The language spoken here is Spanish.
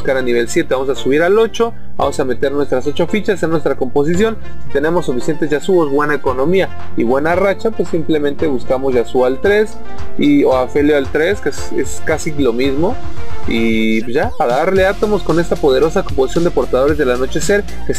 buscar a nivel 7, vamos a subir al 8 vamos a meter nuestras ocho fichas en nuestra composición. tenemos suficientes Yasuos, buena economía y buena racha, pues simplemente buscamos Yasuo al 3 y, o felio al 3, que es, casi lo mismo. Y pues ya, a darle átomos con esta poderosa composición de portadores del anochecer que se